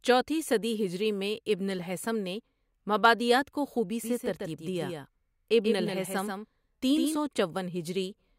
چوتھی صدی ہجری میں ابن الہیثم نے مبادیات کو خوبی سے ترتیب دیا ابن الہیثم تین سو چون ہجری